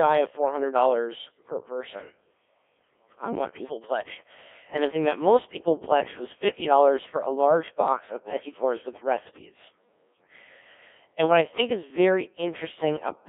shy of $400 per person on what people pledged. And the thing that most people pledged was $50 for a large box of petit fours with recipes. And what I think is very interesting